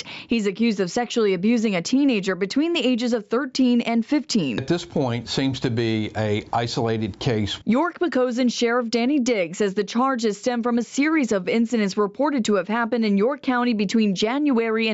He's accused of sexually abusing a teenager between the ages of 13 and 15. At this point, seems to be a isolated case. York Poquoson Sheriff Danny Diggs says the charges stem from a series of incidents reported to have happened in York County between January and